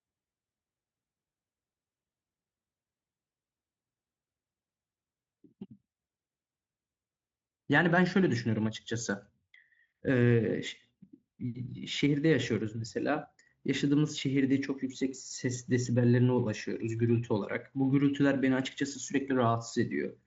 Yani ben şöyle düşünüyorum açıkçası. Ee, ş- şehirde yaşıyoruz mesela. Yaşadığımız şehirde çok yüksek ses desibellerine ulaşıyoruz gürültü olarak. Bu gürültüler beni açıkçası sürekli rahatsız ediyor.